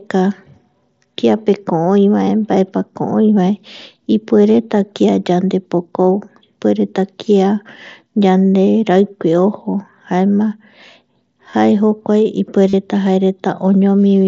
kiapeko oivae, mbaepeko oivae ipuereta kia yandepokoi, ipuereta kia yanderaikuae ojo jaema jae jokuae ipuereta jaereta oñomivi